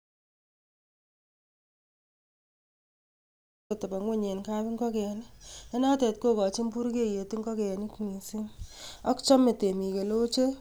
kotobon ngweny en kabingoken nenotet kokochin burkeiyet ing'okenik mising ak chome temik olewoo cheboe